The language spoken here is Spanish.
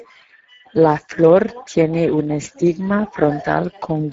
La flor tiene un estigma frontal con